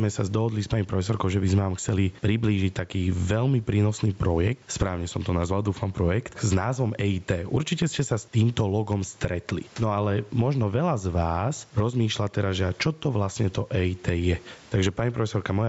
sme sa dohodli s pani profesorkou, že by sme vám chceli priblížiť taký veľmi prínosný projekt. Správne správne som to nazval, dúfam projekt, s názvom EIT. Určite ste sa s týmto logom stretli. No ale možno veľa z vás rozmýšľa teraz, že čo to vlastne to EIT je. Takže pani profesorka, moja